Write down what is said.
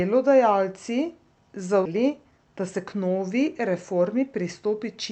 delodajalci zavzeli, da se k novi reformi pristopi